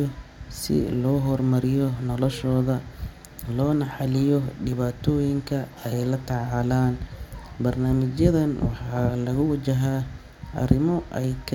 si loo horumariyo noloshooda loona xalliyo dhibaatooyinka ay la tacaalayaan. Barnaamijyadan waxaa lagu wajahaa arrimo ay ka